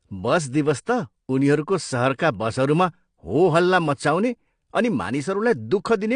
बस दिवस त उनीहरूको सहरका बसहरूमा होहल्ला मचाउने अनि मानिसहरूलाई दुःख दिने